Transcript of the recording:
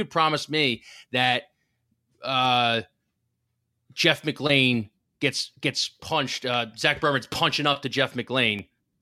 could promise me that uh, Jeff McLane gets gets punched. Uh, Zach Berman's punching up to Jeff McLean.